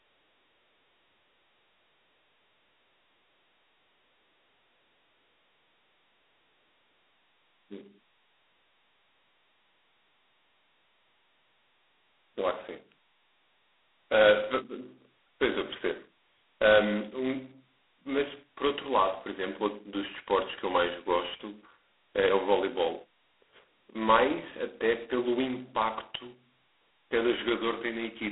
sim, claro que sim. Ah, v- v- pois eu percebo. Ahm, um- mas por outro lado, por exemplo, outro dos desportos que eu mais gosto eh, é o voleibol, mais até pelo impacto que cada jogador tem na equipa.